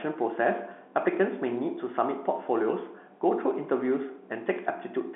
process applicants may need to submit portfolios go through interviews and take aptitude